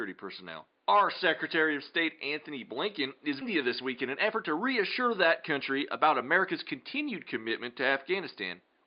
personnel. Our Secretary of State Antony Blinken is India this week in an effort to reassure that country about America's continued commitment to Afghanistan,